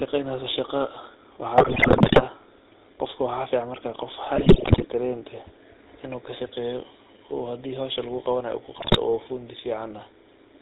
kashaqeyneysid wa halis waxa fican qof highly trained eh in uu kashaqeyo oo hadi howsha luguqawanayo kuqabto oo fundi fican ah.